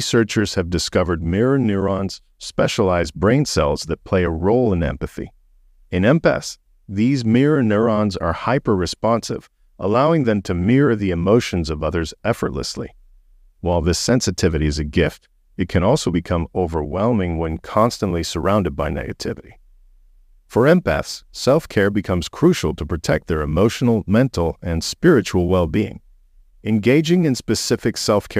researchers have discovered mirror neurons, specialized brain cells that play a role in empathy. In empaths, these mirror neurons are hyper-responsive, allowing them to mirror the emotions of others effortlessly. While this sensitivity is a gift, it can also become overwhelming when constantly surrounded by negativity. For empaths, self-care becomes crucial to protect their emotional, mental, and spiritual well-being. Engaging in specific self-care